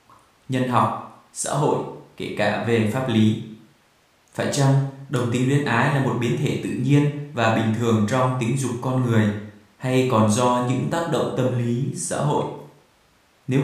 nhân học, xã hội, kể cả về pháp lý. Phải chăng đồng tính luyến ái là một biến thể tự nhiên và bình thường trong tính dục con người hay còn do những tác động tâm lý xã hội nếu